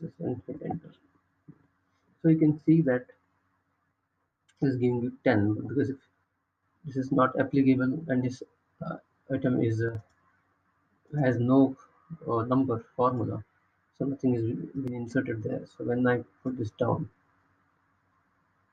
and hit enter so you can see that is giving you 10 because if this is not applicable and this uh, item is uh, has no uh, number formula so nothing is been inserted there so when i put this down